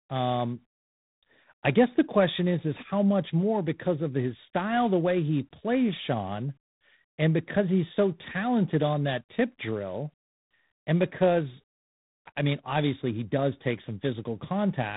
Um, I guess the question is, is how much more because of his style, the way he plays Sean, and because he's so talented on that tip drill, and because, I mean, obviously he does take some physical contact,